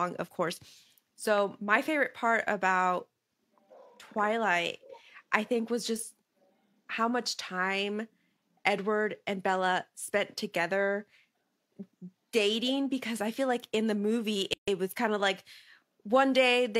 of course. So, my favorite part about Twilight I think was just how much time Edward and Bella spent together dating because I feel like in the movie it was kind of like one day